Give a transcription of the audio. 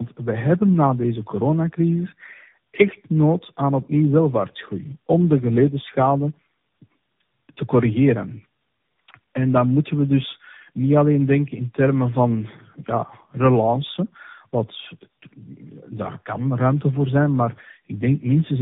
we hebben na deze coronacrisis echt nood aan opnieuw welvaartsgroei. Om de geleden schade te corrigeren. En dan moeten we dus niet alleen denken in termen van ja, relance, wat daar kan ruimte voor zijn, maar ik denk minstens